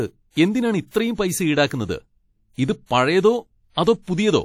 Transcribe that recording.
എന്തിനാണ് ഇത്രയും പൈസ ഈടാക്കുന്നത്? ഇത് പഴയതോ അതോ പുതിയതോ?